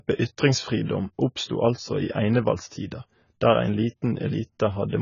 ytringsfridom oppstod altså i einevaldstida, der ein liten elite hadde